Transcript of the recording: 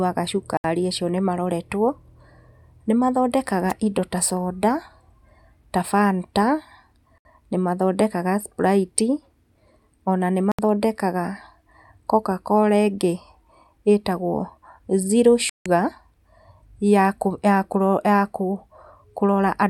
cukari acio nĩmaroretwo, nĩmathondekaga indo ta coda ta fanta nĩmathondekaga sprite ona nĩmathondekaga coca-cola ĩngĩ ĩtagwo zero sugar ya kũrora